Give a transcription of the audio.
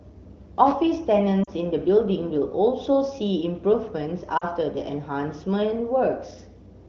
office tenants in the building will also see improvements after the enhancement works